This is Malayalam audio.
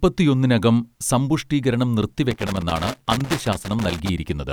മുപ്പത്തിയൊന്നിനകം സമ്പുഷ്ടീകരണം നിർത്തിവെക്കണമെന്നാണ് അന്ത്യശാസനം നൽകിയിരിക്കുന്നത്